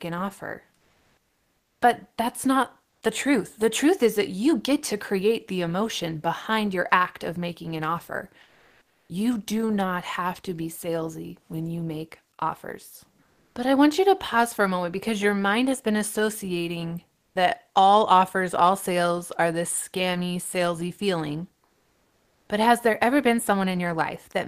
an offer. But that's not the truth. The truth is that you get to create the emotion behind your act of making an offer. You do not have to be salesy when you make offers. But I want you to pause for a moment because your mind has been associating that all offers, all sales are this scammy, salesy feeling. But has there ever been someone in your life that